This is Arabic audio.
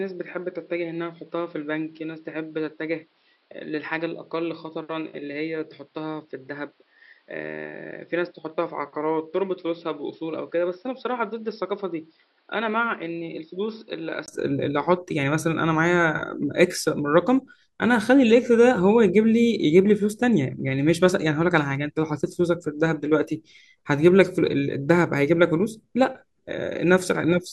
ناس بتحب تتجه إنها تحطها في البنك في ناس تحب تتجه للحاجة الأقل خطرا اللي هي تحطها في الذهب أه في ناس تحطها في عقارات تربط فلوسها بأصول أو كده بس أنا بصراحة ضد الثقافة دي أنا مع إن الفلوس اللي أس... اللي أحط يعني مثلا أنا معايا إكس من رقم انا هخلي الاكس ده هو يجيب لي يجيب لي فلوس تانية يعني مش مثلا يعني هقول لك على حاجه انت لو حطيت فلوسك في الذهب دلوقتي هتجيب لك فل... ال- الذهب هيجيب لك فلوس لا آه، نفس نفس